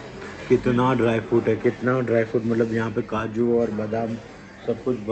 कितना dry fruit है कितना ड्राई फ्रूट मतलब यहाँ पे काजू और बादाम सब कुछ